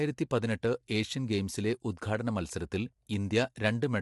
പതിനെട്ട് ഏഷ്യൻ ഗെയിംസിലെ ഉദ്ഘാടന മത്സരത്തിൽ ഇന്ത്യ രണ്ട്